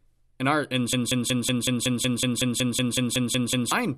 in our in find